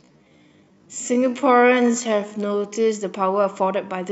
Singaporeans have noticed the power afforded by